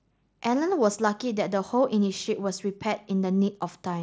Alan was lucky that the hole in his ship was repaired in the nick of time